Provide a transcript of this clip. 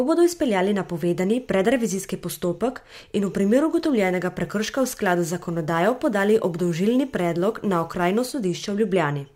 bodo izpeljali napovedani predrevizijski postopek in v primeru ugotovljenega prekrška v skladu z zakonodajo podali obdolžilni predlog na okrajno sodišče v Ljubljani.